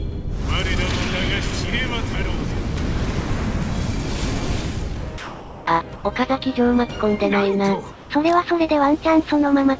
巻き込んでないな。それはそれでワンチャンそのまま